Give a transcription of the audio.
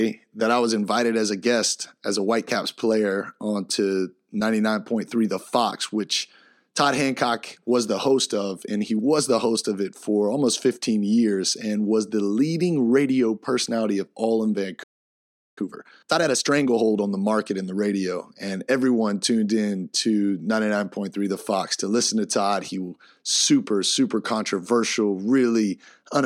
that I was invited as a guest as a Whitecaps player onto 99.3 The Fox, which – Todd Hancock was the host of, and he was the host of it for almost 15 years and was the leading radio personality of all in Vancouver. Todd had a stranglehold on the market in the radio, and everyone tuned in to 99.3 The Fox to listen to Todd. He was super, super controversial, really